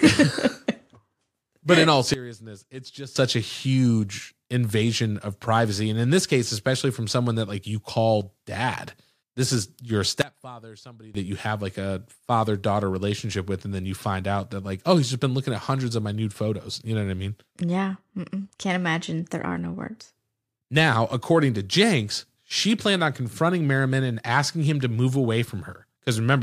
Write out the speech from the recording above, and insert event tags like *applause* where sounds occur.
*laughs* *laughs* but in all seriousness, it's just such a huge invasion of privacy and in this case especially from someone that like you call dad this is your stepfather somebody that you have like a father daughter relationship with and then you find out that like oh he's just been looking at hundreds of my nude photos you know what i mean yeah Mm-mm. can't imagine there are no words now according to janks she planned on confronting merriman and asking him to move away from her because remember